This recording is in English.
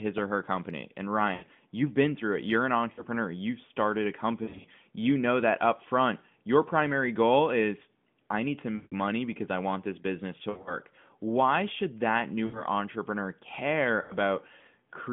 his or her company. And Ryan, you've been through it. You're an entrepreneur. You've started a company. You know that up front, your primary goal is I need to make money because I want this business to work. Why should that newer entrepreneur care about